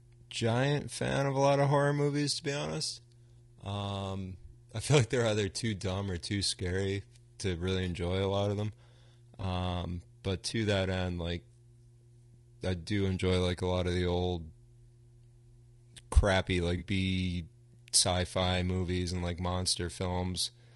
giant fan of a lot of horror movies, to be honest. Um, I feel like they're either too dumb or too scary to really enjoy a lot of them. Um, but to that end, like I do enjoy like a lot of the old crappy like B sci-fi movies and like monster films.